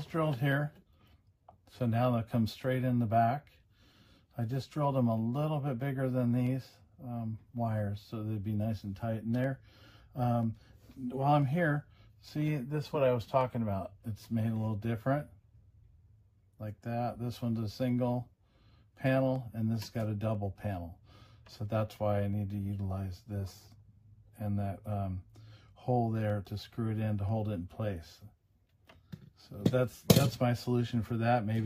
drilled here. So now they'll come straight in the back. I just drilled them a little bit bigger than these um, wires so they'd be nice and tight in there. Um, while I'm here, see this what I was talking about. It's made a little different like that. This one's a single panel and this got a double panel. So that's why I need to utilize this and that um, hole there to screw it in to hold it in place. So that's that's my solution for that. Maybe